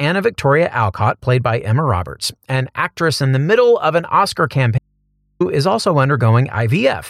Anna Victoria Alcott, played by Emma Roberts, an actress in the middle of an Oscar campaign who is also undergoing IVF,